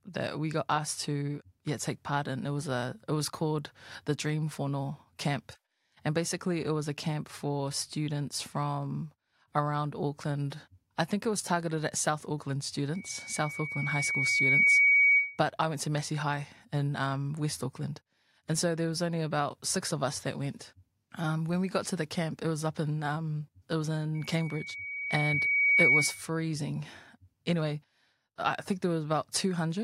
that we got asked to yeah take part in. It was a it was called the Dream Whanau Camp, and basically it was a camp for students from around Auckland. I think it was targeted at South Auckland students, South Auckland high school students. But I went to Massey High in um, West Auckland, and so there was only about six of us that went. Um, when we got to the camp, it was up in um, it was in Cambridge, and it was freezing. Anyway, I think there was about 200,